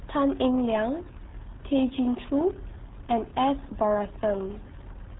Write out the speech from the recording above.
Tan Eng Liang Tay Chin Joo and S Varathan